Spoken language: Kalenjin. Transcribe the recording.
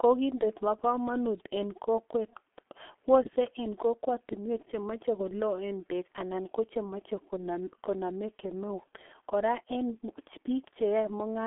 ko kit nebo komonut en kokwet. Ose en kokwotinek chemoche koloen beek anan ko che moche konome kemeut. Kora, en biik che yoe mung'aret